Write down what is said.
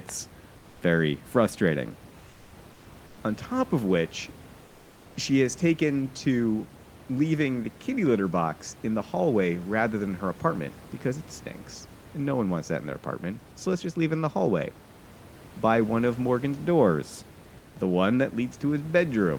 It's very frustrating. On top of which, she has taken to leaving the kitty litter box in the hallway rather than her apartment because it stinks and no one wants that in their apartment. So let's just leave it in the hallway by one of Morgan's doors, the one that leads to his bedroom.